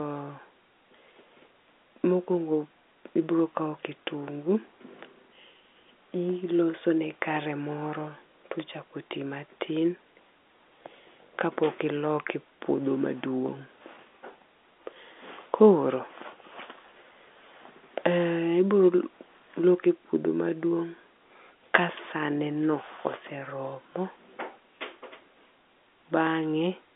mokuongo ibiro kwa kitungu ilosone kare moro tochako ti matin kapok iloke e puodho maduong'. Koro ibiro loke e puodho maduong' ka sa ne no oseromo. Bang'e